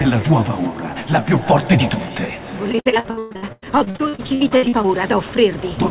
della tua paura, la più forte di tutte. Volete la paura? Ho 12 vite di paura da offrirvi.